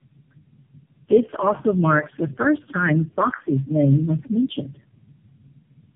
This also marks the first time Foxy's name was mentioned.